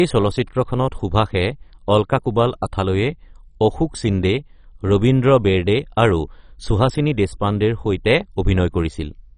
এই চলচ্চিত্ৰখনত সুভাষে অলকা কুবাল আথালয়ে, অশোক চিন্দে, ৰবীন্দ্ৰ বেৰ্ডে আৰু সুহাসিনী দেশপাণ্ডেৰ সৈতে অভিনয় কৰিছিল।